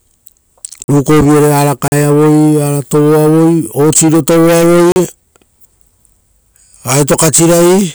Ukovi iare vara kaeavoi, vara tovoavoi, uuko ivupairo tovoavoi, etokasirai,